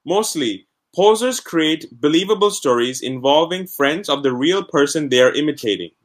Mostly, posers create believable stories involving friends of the real person they are imitating.